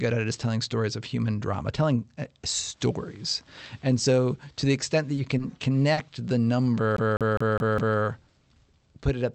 good at is telling stories of human drama telling uh, stories and so to the extent that you can connect the number put it at